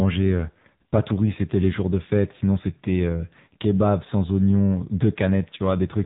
mangeait patouri, c'était les jours de fête. Sinon, c'était kebab sans oignons, deux canettes, tu vois, des trucs,